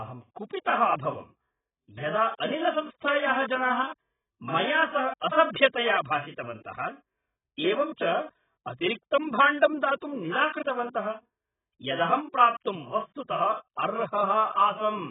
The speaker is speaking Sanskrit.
अहं कुपितः अभवम् यदा अनिलसंस्थायाः जनाः मया सह असभ्यतया भाषितवन्तः । एवं च अतिरिक्तं भाण्डं दातुं निराकृतवन्तः । यदहं प्राप्तुं वस्तुतः अर्हः आसम् ।